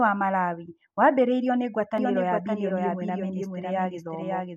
wa Malawi wambĩrĩirio nĩ ngwatanĩro ya billion ĩmwe na Ministry ya Gĩthomo.